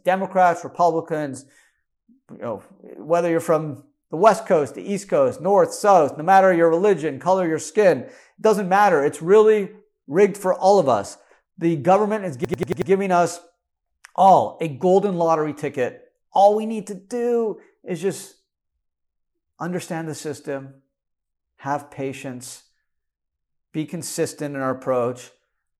Democrats, Republicans, you know, whether you're from the West Coast, the East Coast, North, South, no matter your religion, color, your skin, it doesn't matter. It's really rigged for all of us the government is giving us all a golden lottery ticket. All we need to do is just understand the system, have patience, be consistent in our approach,